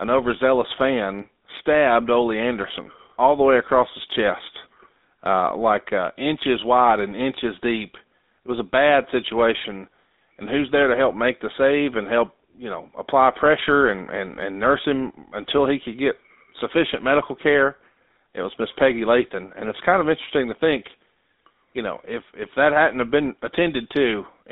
an overzealous fan stabbed Ole Anderson all the way across his chest, uh, like uh, inches wide and inches deep. It was a bad situation. And who's there to help make the save and help, you know, apply pressure and, and, and nurse him until he could get sufficient medical care? It was Miss Peggy Lathan. And it's kind of interesting to think you know, if if that hadn't have been attended to